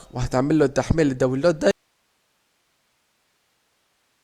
وتعمل تحميل الي هو الداونلود ديه